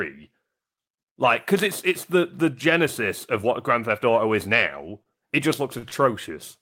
Three, like because it's it's the the genesis of what Grand Theft Auto is now. It just looks atrocious.